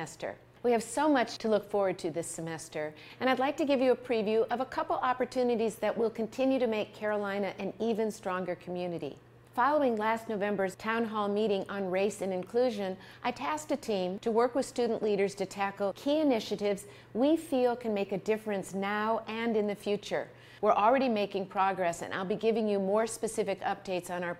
semester. We have so much to look forward to this semester, and I'd like to give you a preview of a couple opportunities that will continue to make Carolina an even stronger community. Following last November's town hall meeting on race and inclusion, I tasked a team to work with student leaders to tackle key initiatives we feel can make a difference now and in the future. We're already making progress and I'll be giving you more specific updates on our